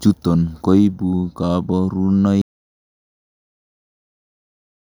Chuton koibu koborunoikab